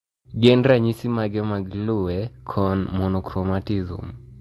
Gin ranyisi mage mag lue cone monochromatism?